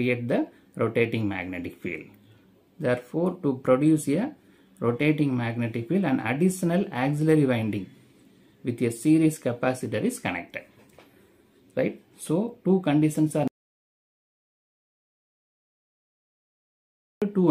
create the rotating magnetic field. Therefore to produce a rotating magnetic field an additional auxiliary winding with a series capacitor is connected right so two conditions are two